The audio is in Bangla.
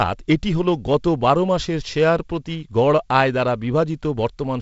এটি হল গত বারো মাসে শেয়ার প্রতি গড় আয় দ্বারা বিভাজিত বর্তমান